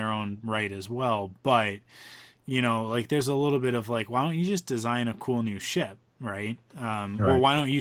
their own right as well but you know, like there's a little bit of like, why don't you just design a cool new ship? Right? Um, right. Or why don't you